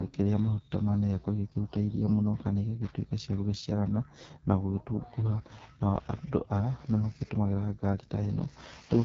igakĩrĩa mahuti ta marĩa igakorwo ikĩruta iria mũno, kana igagĩtuika cia gũciarana, na gũgĩtunguha nao andũ a magagĩtũmĩra ngari ta ĩno